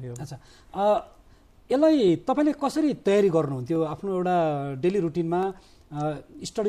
अच्छा यसलाई तपाईँले कसरी तयारी गर्नुहुन्थ्यो आफ्नो एउटा डेली रुटिनमा स्टडीलाई